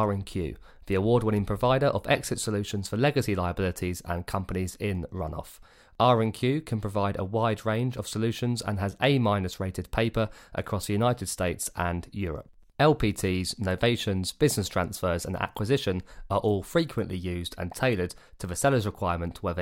R&Q, the award-winning provider of exit solutions for legacy liabilities and companies in runoff. R&Q can provide a wide range of solutions and has A-minus rated paper across the United States and Europe. LPTs, novations, business transfers, and acquisition are all frequently used and tailored to the seller's requirement, whether